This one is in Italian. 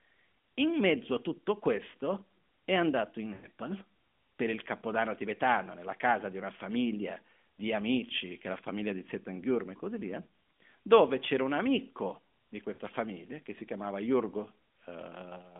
In mezzo a tutto questo è andato in Nepal per il capodanno tibetano, nella casa di una famiglia di amici, che è la famiglia di Tsetangyurma e così via, dove c'era un amico di questa famiglia che si chiamava Iurgo, uh,